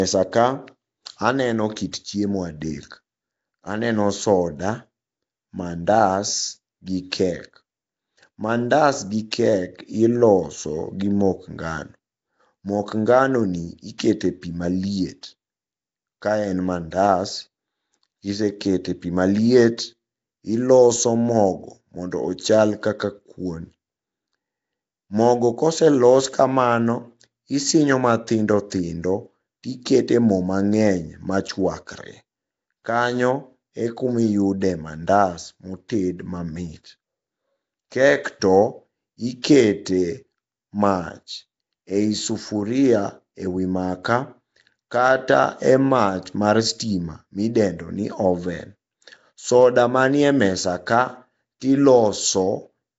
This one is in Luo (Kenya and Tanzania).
mesa ka aneno kit chiemo adek. Aneno soda, mandas gi kek. Mandas gi kek iloso gi mok ngano. Mok nganoni ikete pii maliet kaen mandas kisekete pii maliet iloso mogo mondo ochal kaka kuon. Mogo koselos kamano isinyo mathindo thindo tikete mo mang'eny machuakre. Kanyo e kuma iyude mandas moted mamit. Kek to, ikete mach ei sufuria e wi maka kata e mach mar stima midendoni oven. Soda manie mesa ka tiloso